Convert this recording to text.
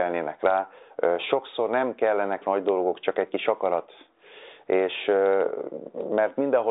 odafigyelnének rá, sokszor nem kellenek nagy dolgok, csak egy kis akarat és mert mindenhol